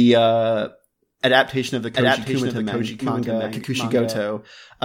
uh, adaptation of the Koji Kumeta manga, manga Kakushi Goto